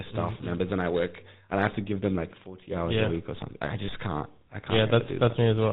staff mm-hmm. members and I work and I have to give them like 40 hours yeah. a week or something. I just can't. I can't. Yeah, that's that's that. me as well.